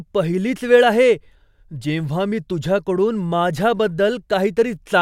पहिलीच वेळ आहे जेव्हा मी तुझ्याकडून माझ्याबद्दल काहीतरी